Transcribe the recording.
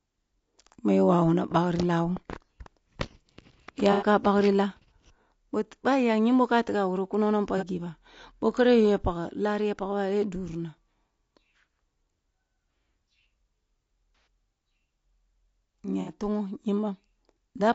ku ma ya wawuna bagri lawun, yaka bagri la boh a yagh nyimbog ka tigo a wuro ku nino pagh giba, boh kare yogh yap aga bay a duruni. Inya ton gho nyimbam da